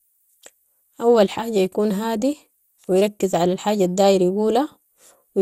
اول حاجه يكون هادي. ويركز علي الحاجه الداير يقولها و